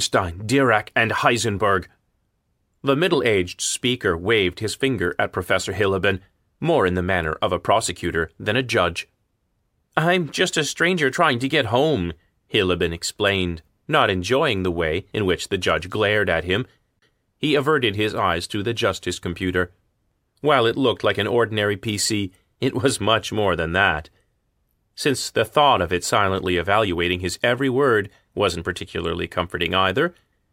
Einstein, Dirac, and Heisenberg. The middle aged speaker waved his finger at Professor Hillabin, more in the manner of a prosecutor than a judge. I'm just a stranger trying to get home, Hillabin explained, not enjoying the way in which the judge glared at him. He averted his eyes to the justice computer. While it looked like an ordinary PC, it was much more than that since the thought of it silently evaluating his every word wasn't particularly comforting either.